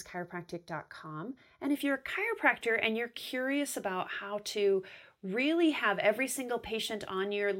allseasonschiropractic.com. And if you're a chiropractor and you're curious about how to really have every single patient on your